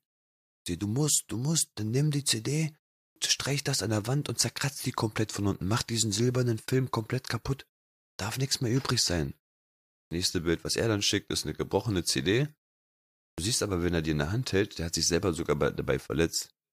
sie, du musst, du musst, dann nimm die CD und streich das an der Wand und zerkratz die komplett von unten, mach diesen silbernen Film komplett kaputt. darf nichts mehr übrig sein. nächste Bild, was er dann schickt, ist eine gebrochene CD. du siehst aber, wenn er die in der Hand hält, der hat sich selber sogar dabei verletzt.